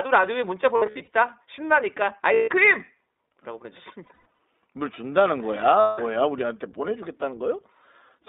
라디오에 문자 보낼 수 있다. 신나니까 아이스크림! 라고 보내줬습니다. 물 준다는 거야? 뭐야? 우리한테 보내주겠다는 거요?